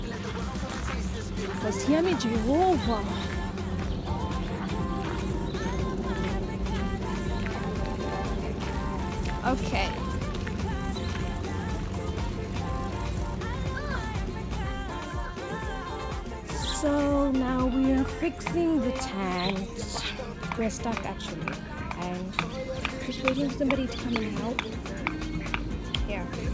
Because hear me Jehovah. Okay. So now we are fixing the tent. We're stuck actually. And just waiting for somebody to come and help.